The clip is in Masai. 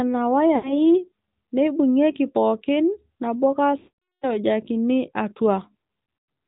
Nena wayai neibung'ieki pookin nabokata neironyajini atua.